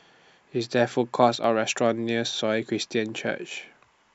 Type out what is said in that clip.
IS There Food Courts Or restaurants near Sion Christian Church